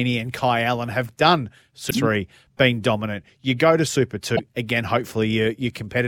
and Kai Allen have done Super mm-hmm. Three being dominant. You go to Super Two again. Hopefully, you're, you're competitive,